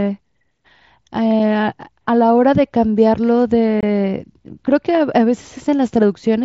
eh, a la hora de cambiarlo de... Creo que a, a veces es en las traducciones.